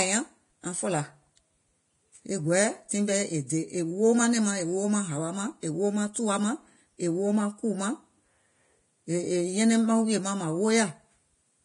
nyaŋ aŋ fòlȧ, e gɔɛɛ̀ è dè è woo manɛ̀ŋ maŋ, è woo maŋ hàwa mȧŋ, è woo maŋ tùwa mȧŋ, è woo maŋ kùù maŋ, è è è nyɛnɛŋ maŋ wùìyè maŋ màŋ wooyà.